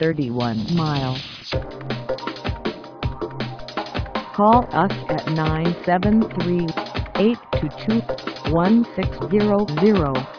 miles. Call us at 973 822-1600